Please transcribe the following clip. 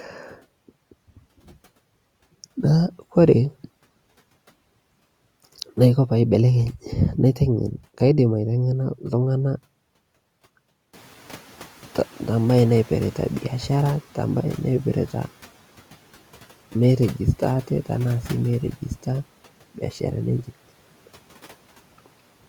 naaku kore naiko paibelekeny naitengen kaidim aitengena ltungana tambai naipirita biashara tanbai naipirita mei register atee tanaa sii mei register biasharani enche.